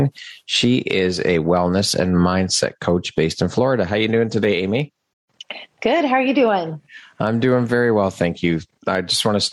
She is a wellness and mindset coach based in Florida. How you doing today, Amy? Good. How are you doing? I'm doing very well, thank you. I just want to